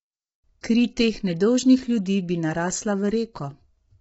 Kri teh nedolžnih ljudi bi narasla v reko!